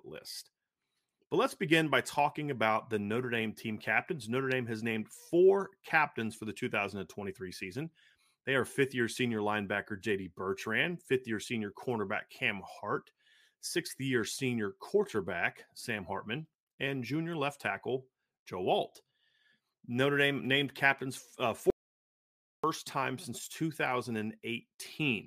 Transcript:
list. But let's begin by talking about the Notre Dame team captains. Notre Dame has named four captains for the 2023 season. They are fifth year senior linebacker JD Bertrand, fifth year senior cornerback Cam Hart, sixth year senior quarterback Sam Hartman, and junior left tackle Joe Alt. Notre Dame named captains, uh, four first time since 2018.